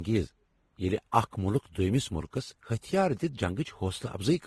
انگیز ییلہ اكھ مُلک دویمِس ملکس ہتھیار دِتھ جنگچ حوصلہٕ افضٲیی